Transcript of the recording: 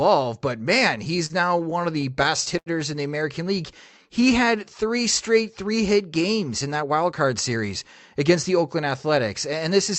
evolve, but man, he's now one of the best hitters in the American League. He had three straight three hit games in that wild card series against the Oakland Athletics. And this is